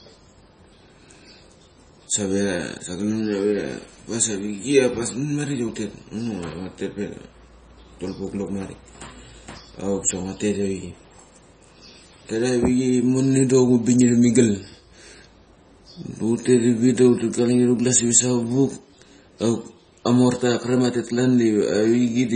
sa va saglamna hapas marik da hutek twelve oc'lock ma rauk. Auk sa hugulet ivi, hutet avik imone da hubingiram igel hutet ivi huri glas ivi savuk auk amorta krama tattet klan da avara vichei da